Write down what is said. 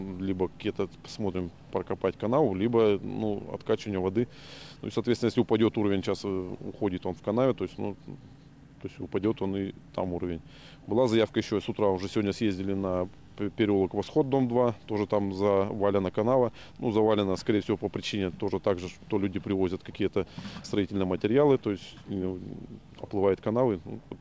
либо где-то посмотрим прокопать канал, либо ну, откачивание воды. Ну, и, соответственно, если упадет уровень, сейчас уходит он в канаве, то есть ну, то есть упадет он и там уровень. Была заявка еще с утра, уже сегодня съездили на переулок Восход, дом 2, тоже там завалена канава. Ну, завалена, скорее всего, по причине тоже так же, что люди привозят какие-то строительные материалы, то есть ну, оплывает канавы. Ну, вот.